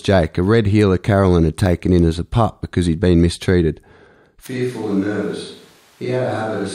Jake, a red heeler Carolyn had taken in as a pup because he'd been mistreated. Fearful and nervous, he had a habit of